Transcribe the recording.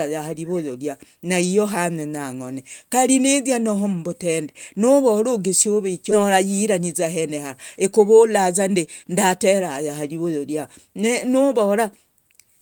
yaha rivugu rya naiyohanyenya ng'one kari nizya noho mbotende nogora ugisguva ichora onyora ironi vuza henerahara ekovola vuza ndatera yaha rivugu vya novora